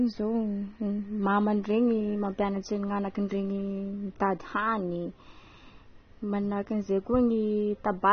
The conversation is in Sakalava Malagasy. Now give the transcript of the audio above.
zao m- mamany regny mampianatsa gn'agnakiny reny mitady hany, manahaka an’izay koa ny tabalaky